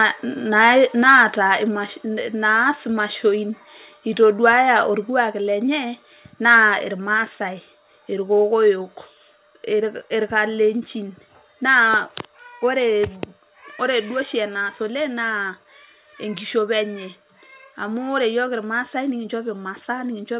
naata naas imashoi, itoduaya orkuak lenye, naa irmaasai. Irkokoyok, irkalenchin. Naa ore duo oshi enaas oleng',naa enkishopo enye. Amu ore yiok irmaasai, nikinchop imasaa, nikinchop